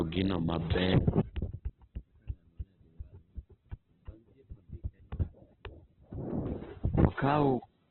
gino maber okaw